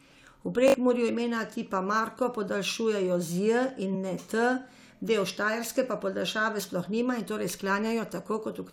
V Prekmurju imena tipa Marko podaljšujejo z j in ne t, del Štajerske pa podaljšave sploh nima in torej sklanjajo tako kot v